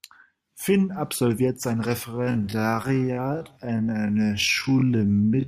Finn absolviert sein Referendariat an einer Schule mitten